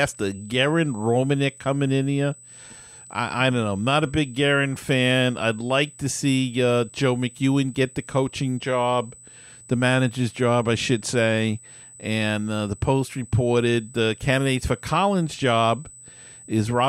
Geren, Romanick coming in here. I, I, don't know. I'm not a big Geren fan. I'd like to see uh, Joe McEwing get the coaching job, the manager's job, I should say. And uh, the Post reported the uh, candidates for Collins' job is Robin